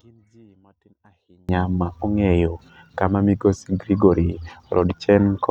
Gin ji matin ahinya ma ong'eyo kama migosi Grigory Rodchenkov